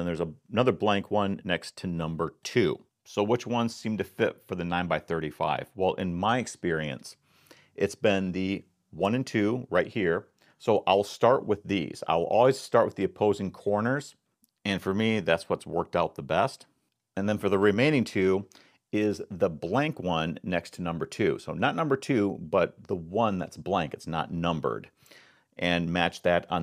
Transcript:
then there's a, another blank one next to number 2. So which ones seem to fit for the 9 by 35? Well, in my experience, it's been the 1 and 2 right here, so I'll start with these. I'll always start with the opposing corners. And for me, that's what's worked out the best. And then for the remaining two is the blank one next to number two. So not number two, but the one that's blank. It's not numbered. And match that on